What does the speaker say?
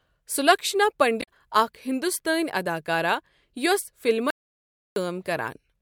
سلکھشنا پنڈت اَکھ ہِندوستٲنؠ اَداکارہ یۄس فِلمَن کٲم کَران.